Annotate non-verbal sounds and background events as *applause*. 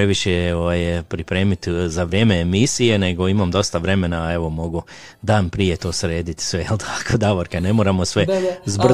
previše ovaj, pripremiti za vrijeme emisije, nego imam dosta vremena, evo, mogu dan prije to srediti sve, *laughs* jel tako, Davorka, ne moramo sve zbrda,